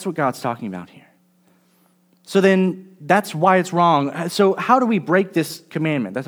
what God's talking about here. So, then that's why it's wrong. So, how do we break this commandment? That's